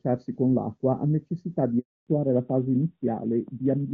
approcciarsi con l'acqua ha necessità di effettuare la fase iniziale, di